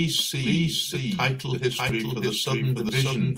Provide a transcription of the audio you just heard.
Please see that title history for the Southern Division